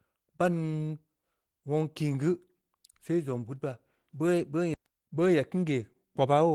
baan wong kiin geu, sai zong bud baa, beuno- beuno- beuno ii eg beun geh, kpobaa yoo,